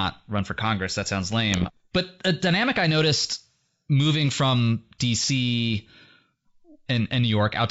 not run for Congress. That sounds lame. But a dynamic I noticed moving from DC and, and New York out